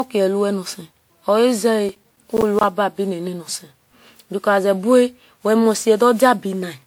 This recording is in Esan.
omokuauwa nisi oaze uwiaba binini norsi because ozebua wemostie vadudiabiya